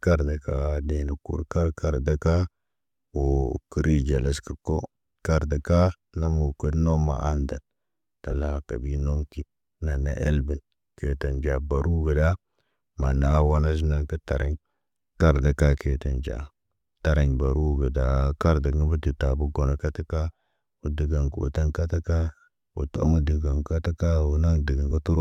karət kaardenu kur kar kar daka. Woo kəri ɟalas kə ko karda kaa nama kud noomo anda. Talaaki binom ki, naane elben teetan ɟab baru gada. Maan na howo naj naŋg kə tariɲ. Garde kakey ten ɟa. Tariɲ baru gədaa kardan nəbə tə tabu kono katəka. Dəgan kotaŋg kataka. Wo tomon dəgan kataka wa naŋg dəgən